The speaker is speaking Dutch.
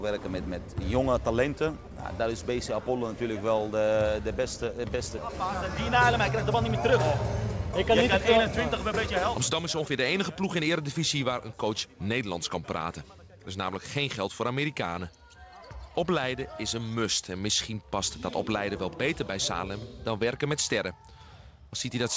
werken met, met jonge talenten. Nou, daar is BC Apollo natuurlijk wel de, de, beste, de, beste, Die maar ik krijgt de bal niet meer terug. Ik kan niet 21 een beetje helpen. Amsterdam is ongeveer de enige ploeg in Eredivisie waar een coach Nederlands kan praten. Er is namelijk geen geld voor Amerikanen. Opleiden is een must en misschien past dat opleiden wel beter bij Salem dan werken met sterren. ziet hij dat